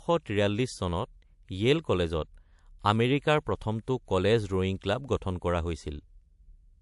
চনত য়েইল কলেজত আমেৰিকাৰ প্ৰথমটো কলেজ ৰোয়িং ক্লাব গঠন কৰা হৈছিল।